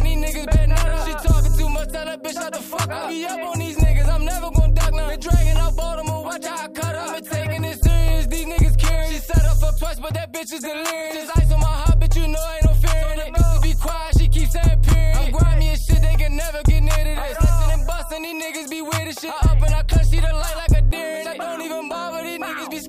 I be up on these niggas, I'm never gon' to duck none. Been dragging up Baltimore, watch how I cut up. Been taking it serious, these niggas caring. She set up for twice, but that bitch is delirious. Just ice on my heart, but you know ain't no fear in it. Bitches be quiet, she keeps saying period. I'm grimy as shit, they can never get near to this. Snitching and busting, these niggas be weird as shit. I up and I clutch, see the light like a deer in it. Don't even bother, these niggas be